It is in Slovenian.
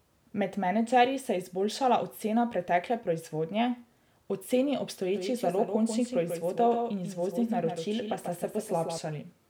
Med menedžerji se je izboljšala ocena pretekle proizvodnje, oceni obstoječih zalog končnih proizvodov in izvoznih naročil pa sta se poslabšali.